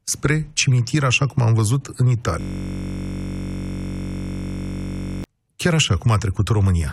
spre cimitir, așa cum am văzut în Italia. chiar așa cum a trecut România,